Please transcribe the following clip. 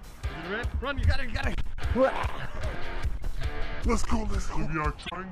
Run, you got it, you got it. Let's go, let's go. So we are trying